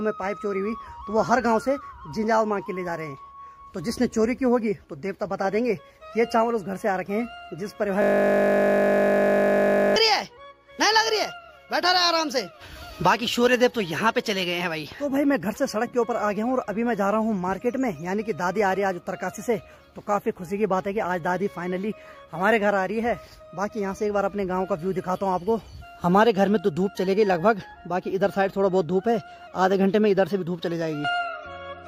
में पाइप चोरी हुई तो वो हर गांव से जिंजाल मांग के ले जा रहे हैं तो जिसने चोरी की होगी तो देवता बता देंगे ये चावल उस घर से आ रखे हैं जिस परिवार रही है नहीं लग रही है बैठा रहे आराम से बाकी सूर्य देव तो यहाँ पे चले गए हैं भाई तो भाई मैं घर से सड़क के ऊपर आ गया हूँ और अभी मैं जा रहा हूँ मार्केट में यानी कि दादी आ रही है आज उत्तरकाशी से तो काफ़ी खुशी की बात है कि आज दादी फाइनली हमारे घर आ रही है बाकी यहाँ से एक बार अपने गाँव का व्यू दिखाता हूँ आपको हमारे घर में तो धूप चले गई लगभग बाकी इधर साइड थोड़ा बहुत धूप है आधे घंटे में इधर से भी धूप चले जाएगी